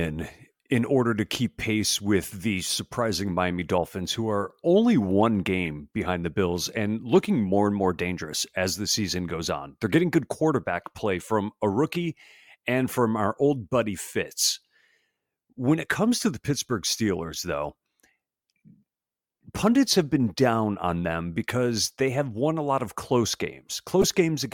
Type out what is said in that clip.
win in order to keep pace with the surprising Miami Dolphins, who are only one game behind the Bills and looking more and more dangerous as the season goes on. They're getting good quarterback play from a rookie and from our old buddy Fitz. When it comes to the Pittsburgh Steelers, though, pundits have been down on them because they have won a lot of close games. Close games